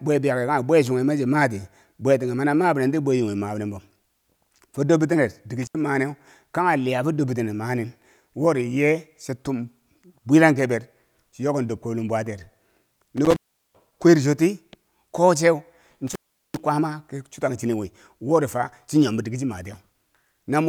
bwe biyaken kanghe bwe chonghe mana maati bwe tighe kanghe bwe yonghe ma binen bo fo dorbitene dike maneu kanghe lia fo dorbitener maning wo riye cho tuum bwiran kebar co yokendor chonglm bwatiyer kwarchoti kocheu kwaama ki chutangchinang wori fa chinyom bo dike chimatiteu, na mo